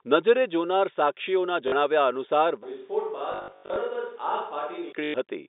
નજરે જોનાર સાક્ષીઓના જણાવ્યા અનુસાર વિસ્ફોટ બાદ તરત જ આગ ફાટી નીકળી હતી.